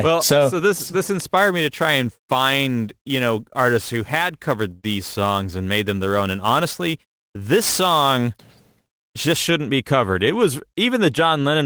Well, so, so this this inspired me to try and find you know artists who had covered these songs and made them their own. And honestly, this song just shouldn't be covered. It was even the John Lennon